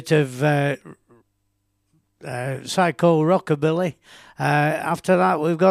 of uh, uh, psycho rockabilly. Uh, after that, we've got